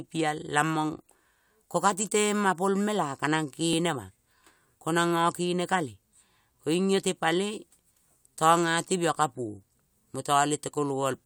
pial lamong ko kati tema po el mela kenang kenema. Ko nanga kene kale. Koiung iota paloi tong ate bia kapuo. Ko tol-e te ko loal